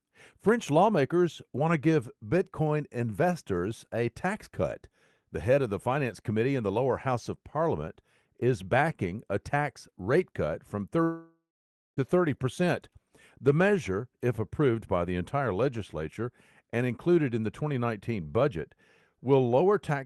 French lawmakers want to give Bitcoin investors a tax cut. The head of the Finance Committee in the lower house of parliament is backing a tax rate cut from to 30 percent. The measure, if approved by the entire legislature and included in the 2019 budget, will lower